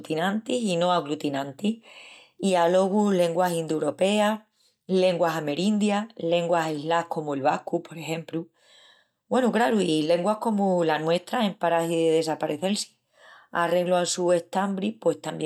aglutinantis i no aglutinantis, i alogu lenguas induropeas, lenguas amerindias, lenguas aislás comu el vascu, por exempru. Güenu, craru, i lenguas comu la nuestra en paragi de desparecel-si. Arreglu al su estambri pos tamién